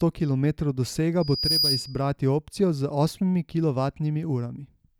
sto kilometrov dosega bo treba izbrati opcijo z osmimi kilovatnimi urami.